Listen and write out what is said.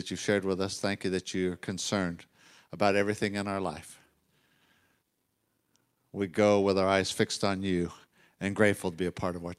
that you shared with us. Thank you that you're concerned about everything in our life. We go with our eyes fixed on you and grateful to be a part of what